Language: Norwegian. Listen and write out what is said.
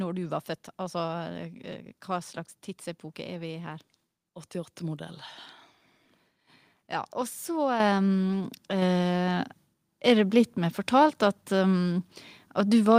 når du var født. Altså eh, hva slags tidsepoke er vi i her? 88-modell. Ja, og så eh, eh, er det blitt meg fortalt at, um, at du var